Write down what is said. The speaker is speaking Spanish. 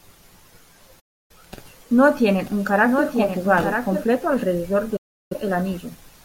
No tienen un carácter conjugado completo alrededor de el anillo.